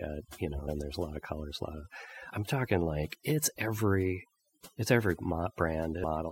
got you know. And then there's a lot of colors, a lot of. I'm talking like it's every, it's every brand and model,